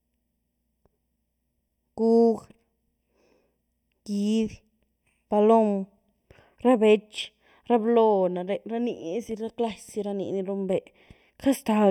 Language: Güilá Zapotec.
gúug, giidy, palom, rá béetx, rá blóoh nare’, ranii zy ra clazy zy ranii riunbe, queity ztaldy